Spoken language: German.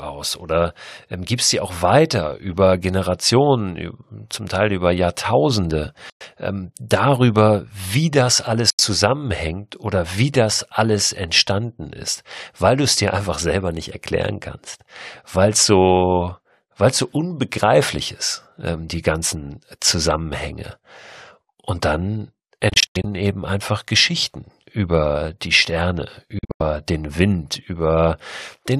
aus oder ähm, gibst sie auch weiter über Generationen, zum Teil über Jahrtausende, ähm, darüber, wie das alles zusammenhängt oder wie das alles entstanden ist, weil du es dir einfach selber nicht erklären kannst, weil es so, weil es so unbegreiflich ist, ähm, die ganzen Zusammenhänge. Und dann entstehen eben einfach Geschichten, über die Sterne, über den Wind, über den